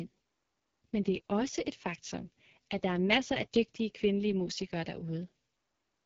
Men det er også et faktum, at der er masser af dygtige kvindelige musikere derude.